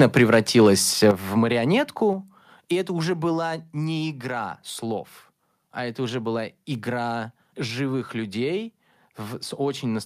превратилась в марионетку, и это уже была не игра слов – а это уже была игра живых людей в, с очень